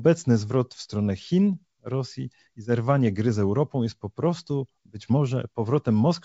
obecny zwrot w stronę Chin, Rosji i zerwanie gry z Europą jest po prostu być może powrotem Moskwy